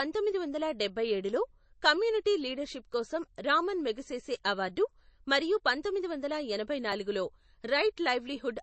పంతొమ్మిది వందల డబ్బై ఏడులో కమ్యూనిటీ లీడర్షిప్ కోసం రామన్ మెగసెసే అవార్డు మరియు పంతొమ్మిది వందల ఎనభై నాలుగులో రైట్ లైవ్లీహుడ్